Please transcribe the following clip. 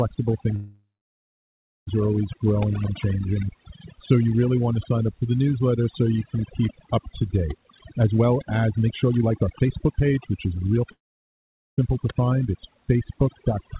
flexible. Things are always growing and changing. So you really want to sign up to the newsletter newsletter so you can keep up to date, as well as make sure you like our Facebook page, which is real simple to find. It's facebook.com